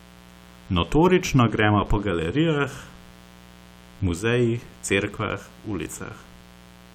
Notorično gremo po galerijah, muzejih, cerkvah, ulicah.